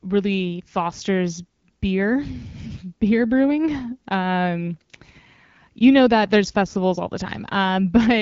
really fosters beer, beer brewing. Um, you know that there's festivals all the time, um, but